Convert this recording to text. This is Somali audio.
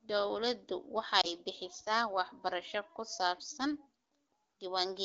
Dawladdu waxay bixisaa waxbarasho ku saabsan diiwaangelinta